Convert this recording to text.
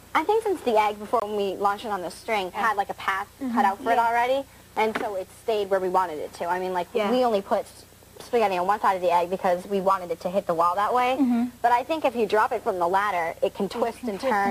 I think since the egg, before when we launched it on the string, yeah. had like a path mm -hmm. cut mm-hmm. out for yeah. it already, and so it stayed where we wanted it to. I mean, like, yeah. we only put spaghetti on one side of the egg because we wanted it to hit the wall that way. Mm -hmm. But I think if you drop it from the ladder, it can twist, it can and, twist turn,